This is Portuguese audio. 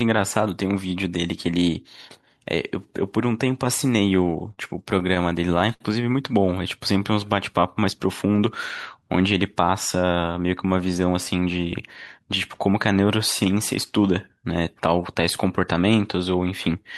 engraçado. Tem um vídeo dele que ele É, eu, eu por um tempo assinei o, tipo, o programa dele lá, inclusive muito bom. É tipo sempre uns bate-papo mais profundo, onde ele passa meio que uma visão assim de, de tipo, como que a neurociência estuda, né, tal, tais comportamentos ou enfim,